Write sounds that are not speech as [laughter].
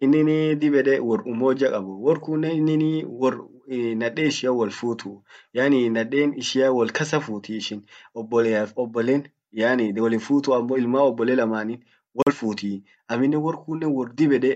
inin [hesitation] dib ede worr umoja kaabu ,Wor kun inin [hesitation] naden ishian woll futuu, yaani naden ishian woll kasa futii ishin obolleaf obollen wollin futu ammo ilman obbole lamani woll futi, amminen wor kunnen wor dib ede